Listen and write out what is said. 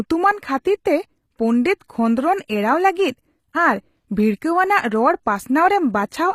ᱧᱩᱛᱩᱢᱟᱱ ᱠᱷᱟᱹᱛᱤᱨᱛᱮ ᱯᱚᱸᱰᱮᱛ ᱠᱷᱚᱸᱫᱨᱚᱫ ᱮᱲᱟᱣ ᱞᱟᱹᱜᱤᱫ ᱟᱨ ᱵᱷᱤᱲᱠᱟᱹᱣᱟᱱᱟᱜ ᱨᱚᱲ ᱯᱟᱥᱱᱟᱣ ᱨᱮᱢ ᱵᱟᱪᱷᱟᱣᱼᱟ